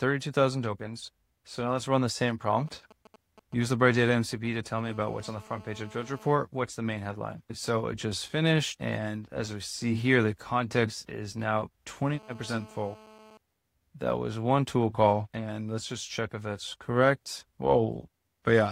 32,000 tokens. So now let's run the same prompt. Use the Bright Data MCP to tell me about what's on the front page of Drudge Report. What's the main headline? So it just finished. And as we see here, the context is now 29% full. That was one tool call. And let's just check if that's correct. Whoa. But yeah,